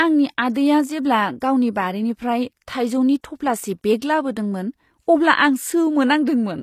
आंनि आदैआ जेब्ला गावनि बारिनिफ्राय थाइजौनि थफ्लासे बेग लाबोदोंमोन, अब्ला आं सोमोनांदोंमोन!